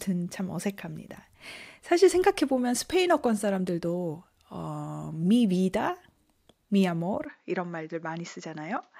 암튼 참 어색합니다. 사실 생각해보면 스페인어권 사람들도 어, mi vida, mi amor 이런 말들 많이 쓰잖아요.